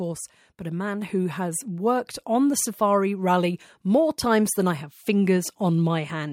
course, but a man who has worked on the Safari Rally more times than I have fingers on my hand.